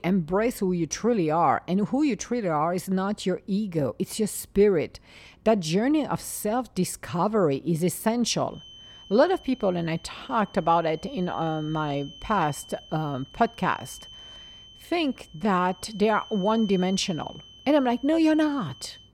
embrace who you truly are. And who you truly are is not your ego, it's your spirit. That journey of self discovery is essential. A lot of people, and I talked about it in uh, my past um, podcast, think that they are one dimensional. And I'm like, no, you're not.